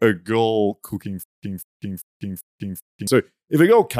a girl cooking So if a girl